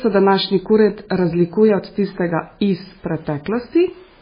se današnji kurent razlikuje od tistega iz preteklosti?